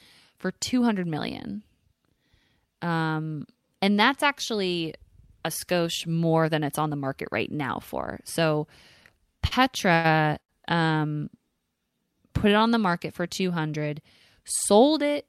for 200 million. Um, and that's actually a skosh more than it's on the market right now for. So Petra um, put it on the market for 200, sold it